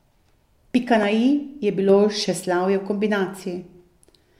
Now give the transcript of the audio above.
Pika na i je bilo še slavje v kombinaciji.